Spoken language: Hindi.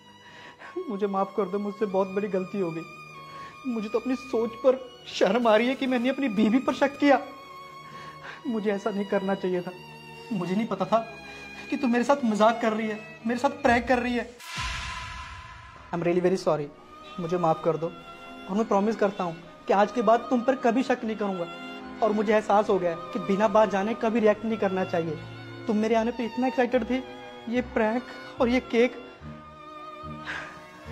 मुझे माफ कर दो मुझसे बहुत बड़ी गलती हो गई मुझे तो अपनी सोच पर शर्म आ रही है कि मैंने अपनी बीवी पर शक किया मुझे ऐसा नहीं करना चाहिए था मुझे नहीं पता था कि तू मेरे साथ मजाक कर रही है मेरे साथ प्रैक कर रही है I am really very sorry मुझे माफ़ कर दो और मैं प्रॉमिस करता हूँ कि आज के बाद तुम पर कभी शक नहीं करूँगा और मुझे एहसास हो गया कि बिना बात जाने कभी रिएक्ट नहीं करना चाहिए तुम मेरे आने पे इतना एक्साइटेड थे ये प्रैंक और ये केक